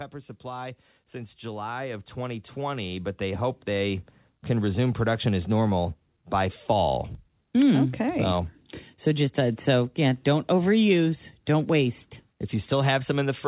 pepper supply since July of 2020, but they hope they can resume production as normal by fall. Mm. Okay. So, so just uh, so yeah, don't overuse, don't waste. If you still have some in the fridge,